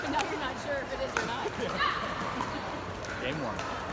now you're not sure if it is or not. Game one.